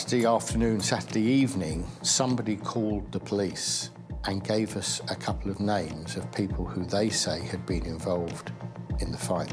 afternoon, Saturday evening, somebody called the police and gave us a couple of names of people who they say had been involved in the fight